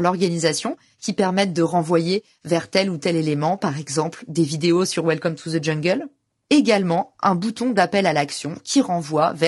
l'organisation qui permettent de renvoyer vers tel ou tel élément, par exemple des vidéos sur Welcome to the Jungle. Également un bouton d'appel à l'action qui renvoie vers